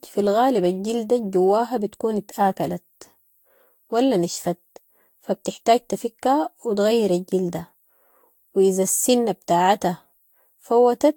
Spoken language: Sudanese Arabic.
في الغالب الجلدة الجواها بتكون اتاكلت ولا نشفت، فبتحتاج تفكها و تغيير الجلدة و اذا السنة بتاعتها فوتت